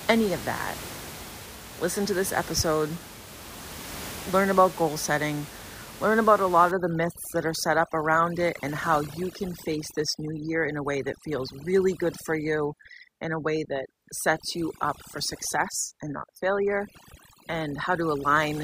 any of that, listen to this episode, learn about goal setting, learn about a lot of the myths that are set up around it and how you can face this new year in a way that feels really good for you, in a way that sets you up for success and not failure, and how to align